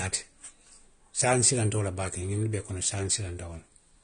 saa nsilanta wo la baake, ňinnu bee kono, saa, nsilanta wo le la baake.